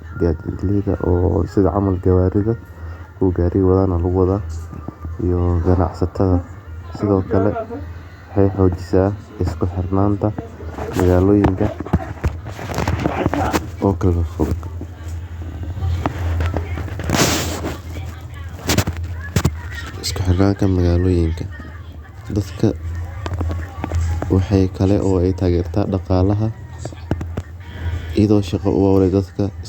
sida gadidlayda, kuwa gaariga wada, iyo ganacsatada. Waxay xoojisaa is-xirnaanta magaalooyinka kala fog iyo dadka taageera dhaqaalaha. dadka shaqo-abuur utehe.